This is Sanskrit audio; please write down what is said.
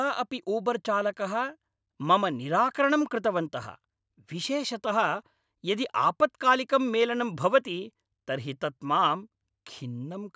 अपि ऊबर्चालकः मम निराकरणंकृतवन्तः, विशेषतः यदि आपत्कालिकं मेलनं भवति तर्हि तत् मां खिन्नं